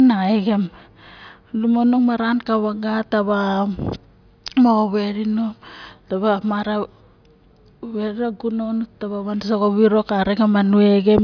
a exem nung manong maran ka vaga mo ve inung tava mara vet gunon taba van soxa vurok manu exem